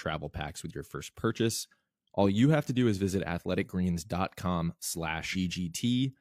travel packs with your first purchase. All you have to do is visit athleticgreens.com slash GGT.